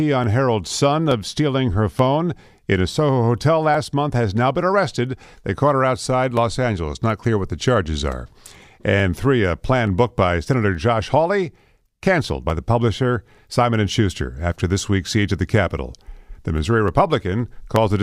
Keyon Harrold's son of stealing her phone in a Soho hotel last month has now been arrested. They caught her outside Los Angeles. Not clear what the charges are. And three, a planned book by Senator Josh Hawley canceled by the publisher Simon & Schuster after this week's siege of the Capitol. The Missouri Republican calls the